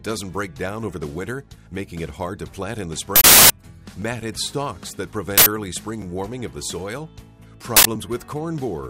doesn't break down over the winter, making it hard to plant in the spring? Matted stalks that prevent early spring warming of the soil? Problems with corn borer